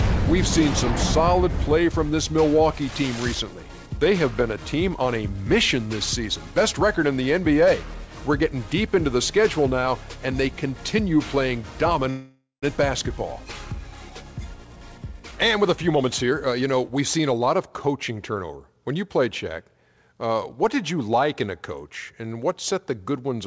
We've seen some solid play from this Milwaukee team recently. They have been a team on a mission this season, best record in the NBA we're getting deep into the schedule now, and they continue playing dominant basketball. And with a few moments here, uh, you know, we've seen a lot of coaching turnover. When you played Shaq, uh, what did you like in a coach, and what set the good ones